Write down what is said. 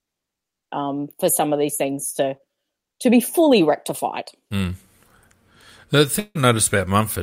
um, for some of these things to, to be fully rectified. Mm. The thing noticed about Mumford